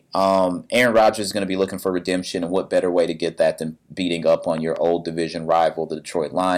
Um, Aaron Rodgers is going to be looking for redemption, and what better way to get that than beating up on your old division rival, the Detroit Lions?